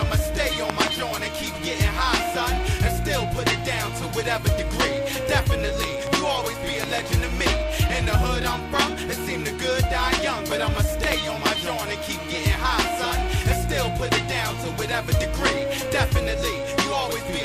I'ma stay on my joint and keep getting high, son. And still put it down to whatever degree. Definitely you always be a legend to me. In the hood I'm from, it seemed the good die young, but I'ma stay on my joint and keep getting high, son. And still put it down to whatever degree. Definitely, you always be